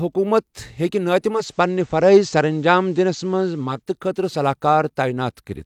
حُکوٗمت ہیٚکہِ نٲطِمَس پَنٕنہِ فَرٲیِض سرانٛجام دِنَس منٛز مدتہٕ خٲطرٕ صلاح کار تعیِنات کٔرِتھ